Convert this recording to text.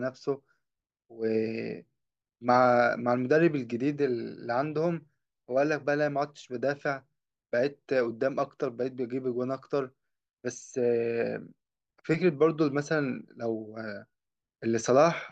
نفسه ومع مع المدرب الجديد اللي عندهم هو قال لك بقى لا ما عدتش بدافع بقيت قدام أكتر بقيت بجيب أجوان أكتر بس آه، فكرة برضو مثلا لو آه، اللي صلاح